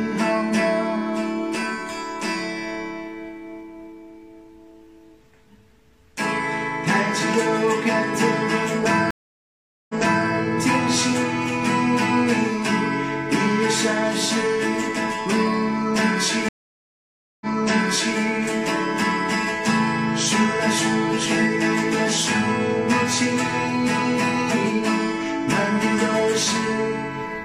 体好吗？抬起头看着满天星，一个山